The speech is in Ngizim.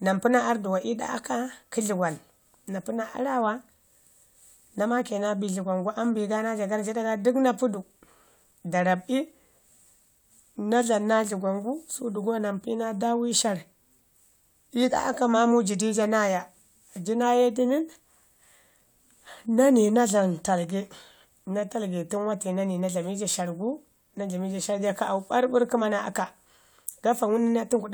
na mpa naa riiduwa iida aka kə dləgwan, no pi naa araawa na maake naa bi dlugwan gu ambi ga naa ja garrjaɗa ga dək na ri du da rab'i, na dlamu naa dləgwun gu su dəgo na mpi naa daami shar iɗa aka, maamau ji dija naaya. Ji naaye du nən na ni na dlamu talge na talgetu nən wate na ni naa dlami ja shargu na dlami shar ja ɓarr ɓarr kəma naa, aka. Gaafa ngum naa tənkuɗa